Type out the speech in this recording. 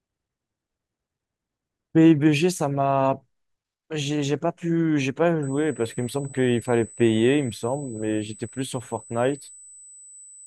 PUBG, ça m'a. J'ai j'ai pas pu, j'ai pas joué parce qu'il me semble qu'il fallait payer, il me semble, mais j'étais plus sur Fortnite.